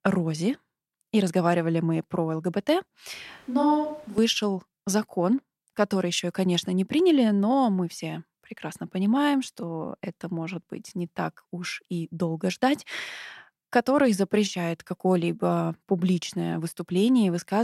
Рози, и разговаривали мы про ЛГБТ, но вышел закон, который еще, конечно, не приняли, но мы все прекрасно понимаем, что это может быть не так уж и долго ждать, который запрещает какое-либо публичное выступление и высказывание